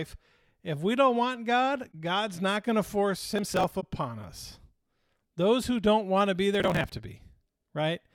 if we don't want God, God's not going to force himself upon us. Those who don't want to be there don't have to be, right?